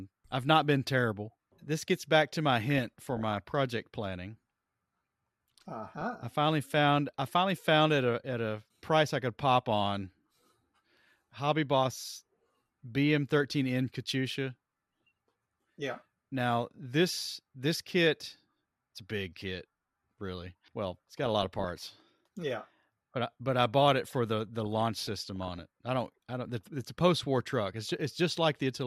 I've not been terrible. This gets back to my hint for my project planning. Uh-huh. I finally found I finally found at a at a price I could pop on Hobby Boss BM13N Katyusha. Yeah. Now this this kit, it's a big kit, really. Well, it's got a lot of parts. Yeah but I, but I bought it for the the launch system on it. I don't I don't. It's a post war truck. It's just, it's just like the